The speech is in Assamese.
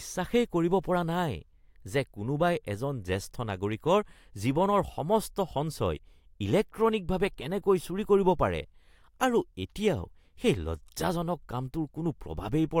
বিশ্বাসেই কৰিব পৰা নাই যে কোনোবাই এজন জ্যেষ্ঠ নাগৰিকৰ জীৱনৰ সমস্ত সঞ্চয় ইলেক্ট্ৰনিকভাৱে কেনেকৈ চুৰি কৰিব পাৰে আৰু এতিয়াও সেই লজ্জাজনক কামটোৰ কোনো প্ৰভাৱেই